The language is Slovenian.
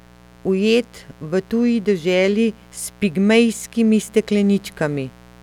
Ujet v tuji deželi s pigmejskimi stekleničkami.